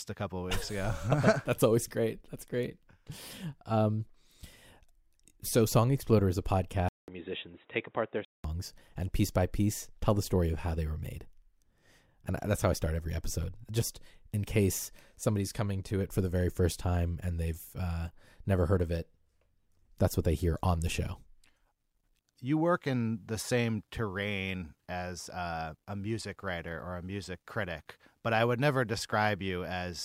a couple weeks ago that's always great that's great um so song exploder is a podcast where musicians take apart their songs and piece by piece tell the story of how they were made and that's how I start every episode, just in case somebody's coming to it for the very first time and they've uh, never heard of it. That's what they hear on the show. You work in the same terrain as uh, a music writer or a music critic, but I would never describe you as